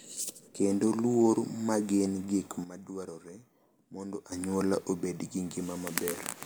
Kendo luor ma gin gik ma dwarore mondo anyuola obed gi ngima maber.